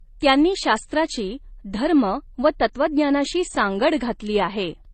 त्यांनी शास्त्राची धर्म व तत्वज्ञानाशी सांगड घातली आहे.